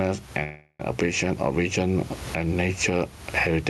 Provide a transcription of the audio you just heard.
and appreciation a region's and natural heritage